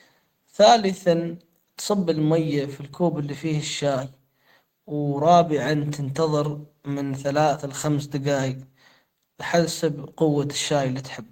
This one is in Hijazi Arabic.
ثالثًا تصب المية في الكوب اللي فيه الشاي ورابعًا تنتظر من ثلاث لخمس دجايج تحسب قوة الشاي اللي تحبه